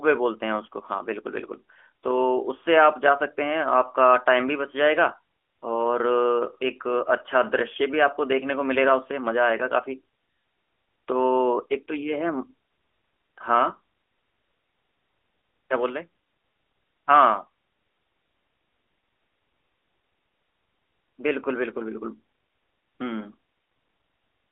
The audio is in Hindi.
वे बोलते हैं उसको हाँ बिल्कुल बिल्कुल तो उससे आप जा सकते हैं आपका टाइम भी बच जाएगा और अ, एक अच्छा दृश्य भी आपको देखने को मिलेगा उससे मज़ा आएगा काफ़ी तो एक तो ये है हाँ क्या बोल रहे हाँ बिल्कुल बिल्कुल बिल्कुल हम्म